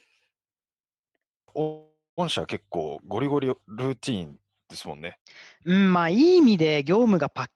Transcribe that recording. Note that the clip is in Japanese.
御社結構ゴリゴリルーティンですもんね。うん、まあ、いい意味で業務がパッ